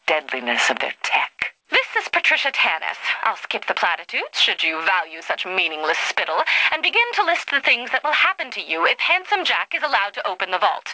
deadliness of their tech. This is Patricia Tannis. I'll skip the platitudes, should you value such meaningless spittle, and begin to list the things that will happen to you if Handsome Jack is allowed to open the vault.